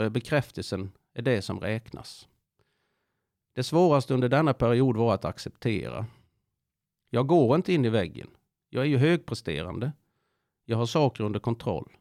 bekräftelsen är det som räknas. Det svåraste under denna period var att acceptera. Jag går inte in i väggen. Jag är ju högpresterande jag har saker under kontroll.